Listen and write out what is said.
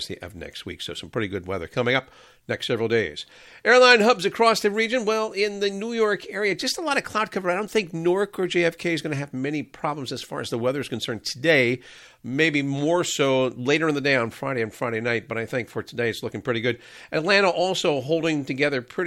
of next week. So, some pretty good weather coming up next several days. Airline hubs across the region. Well, in the New York area, just a lot of cloud cover. I don't think Newark or JFK is going to have many problems as far as the weather is concerned today. Maybe more so later in the day on Friday and Friday night, but I think for today it's looking pretty good. Atlanta also holding together pretty